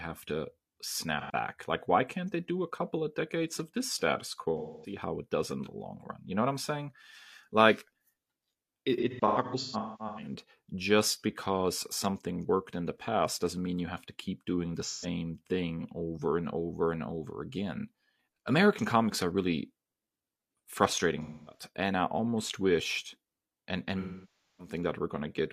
have to Snap back, Like, why can't they do a couple of decades of this status quo how it does in the long run? You know what I'm saying? Like, it, it boggles my mind. Just because something worked in the past doesn't mean you have to keep doing the same thing over and over and over again. American comics are really frustrating and I almost wished. And, and something that we're going to get